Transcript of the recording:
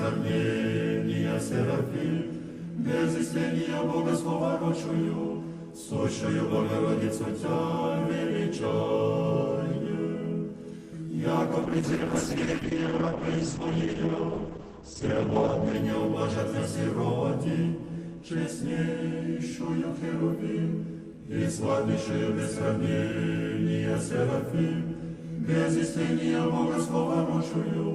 сравнения Серафим, без исцеления Бога слова рочую, сущую Богородицу Тя величаю. Яко презрело свирение рабы своей, сегодня уважаться сироти, честнейшую Херувим, и славнейшую без сравнения Серафим, без истиния Бога слова ношую,